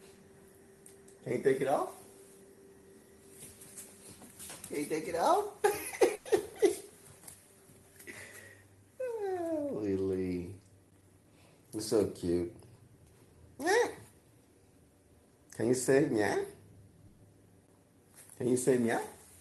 Can you take it off? Can you take it off? You're so cute. Yeah. Can you say yeah? Can you say yeah?